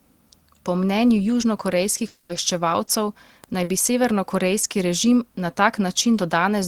Po mnenju južnokorejskih obveščevalcev naj bi severnokorejski režim na tak način do danes